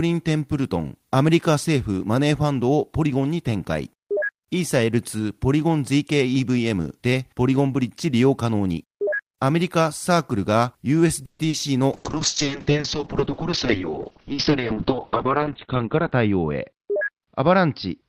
リン・テンプルトンアメリカ政府マネーファンドをポリゴンに展開イーサ L2 ポリゴン ZKEVM でポリゴンブリッジ利用可能にアメリカサークルが USDC のクロスチェーン転送プロトコル採用、イーサリアムとアバランチ間から対応へ。アバランチ、